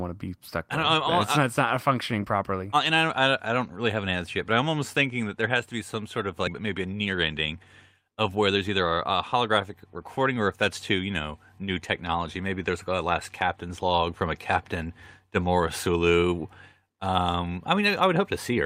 want to be stuck. I I, it's, I, not, it's not functioning properly. Uh, and I don't, I don't really have an answer yet, but I'm almost thinking that there has to be some sort of like but maybe a near ending of where there's either a, a holographic recording or if that's too you know new technology. Maybe there's like a last captain's log from a captain Demora Sulu. Um, I mean, I, would hope to see